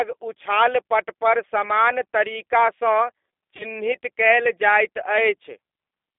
उछाल पटपर समान तरीकासँ चिह्नित कयल जाइत अछि।